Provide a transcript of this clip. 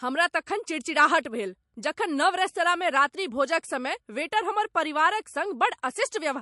हमरा तखन चिड़चिड़ाहट भेल जखन नव रेस्तराँमे रात्रिभोजक समय वेटर हमर परिवारक सङ्ग बड्ड अशिष्ट व्यवहार